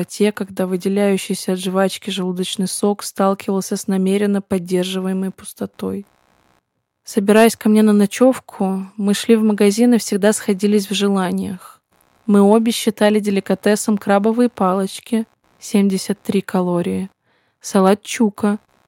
животе, когда выделяющийся от жвачки желудочный сок сталкивался с намеренно поддерживаемой пустотой. Собираясь ко мне на ночевку, мы шли в магазин и всегда сходились в желаниях. Мы обе считали деликатесом крабовые палочки, 73 калории, салат чука,